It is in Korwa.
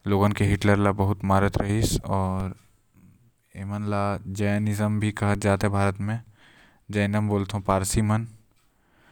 ल हिटलर हर कभी एक्सेप्ट नो करीस। आऊ एमा फारसी धर्म के